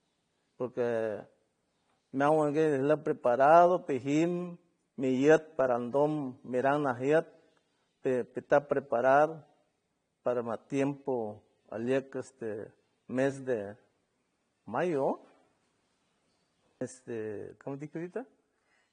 porque meawan guey ajlecj ata preparado pijim, mi iët para andom, mirang najiet pita preparar, parma tiempo alieck este mes de mayo, este como dije horita.